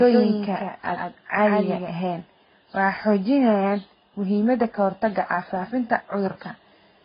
dimashoyinka an cadhi ehen waxaa xojinayan muhiimada kahortaga cafimaadka.